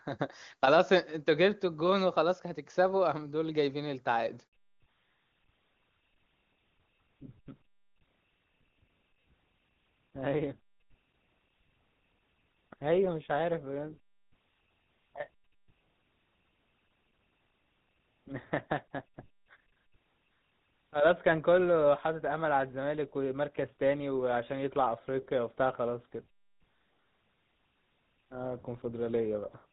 خلاص انتوا جبتوا الجون وخلاص هتكسبوا قام دول جايبين التعادل ايوه ايوه مش عارف بجد. خلاص كان كله حاطط امل على الزمالك ومركز تاني وعشان يطلع افريقيا وبتاع خلاص كده اه كونفدرالية بقى